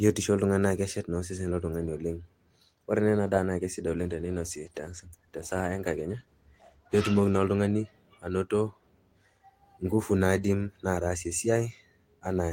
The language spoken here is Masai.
oltung'ani naa keshet naa osesen loltung'ani oleng. Ore naa ena daa naa sidai teneinosi te saa enkakenya peetumoki na oltung'ani anoto nguvu naidim ataasie esiai anake